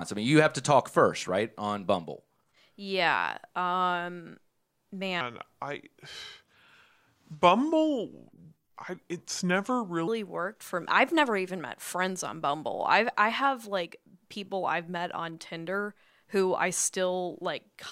I mean, you have to talk first, right, on Bumble. Yeah. Um, man, I Bumble. I, it's never really worked for me. I've never even met friends on Bumble. I've I have like people I've met on Tinder who I still like